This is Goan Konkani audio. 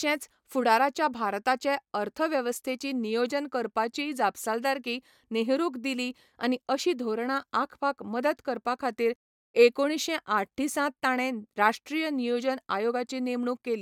तशेंच फुडाराच्या भारताचे अर्थवेवस्थेची नियोजन करपाचीय जापसालदारकी नेहरूक दिली आनी अशी धोरणां आंखपाक मदत करपाखातीर एकुणशे आठ्ठीसांत ताणें राष्ट्रीय नियोजन आयोगाची नेमणूक केली.